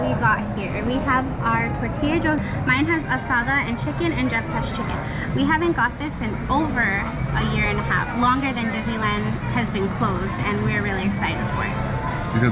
We have our Tortilla Joe's Mine has asada and chicken and Jeff's has chicken. We haven't got this in over a year and a half, longer than Disneyland has been closed and we're really excited for it. These are